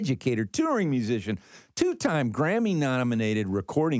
educator, touring musician, two time Grammy nominated recording